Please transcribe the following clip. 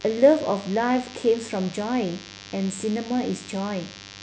a love of life comes from joy and cinema is joy